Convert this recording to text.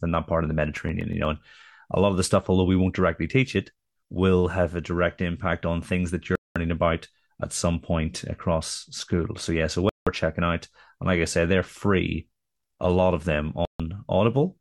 than that part of the Mediterranean, you know, and a lot of the stuff, although we won't directly teach it, will have a direct impact on things that you're learning about at some point across school. So yeah, so well worth checking out. And like I said, they're free, a lot of them on Audible.